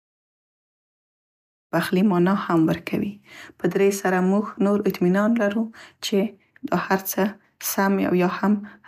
عموماً د نتیجې د پخلي معنا هم ورکوي. په دریو سره موږ نور اطمینان لرو چې دا هر څه سم او یا هم